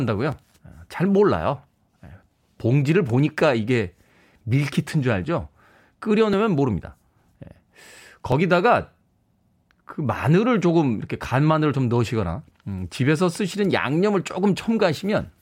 아, 잘 몰라요. 예. 봉지를 보니까 이게 밀키트인 줄 알죠? 끓여놓으면 모릅니다. 예. 거기다가 그 마늘을 조금 이렇게 간 마늘을 좀 넣으시거나 음, 집에서 쓰시는 양념을 조금 첨가하시면